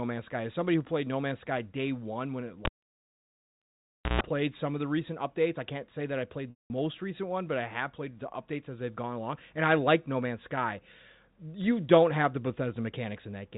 Man's Sky. As somebody who played No Man's Sky day one when it played some of the recent updates, I can't say that I played most recent one, but I have played the updates as they've gone along, and I like No Man's Sky. You don't have the Bethesda mechanics in that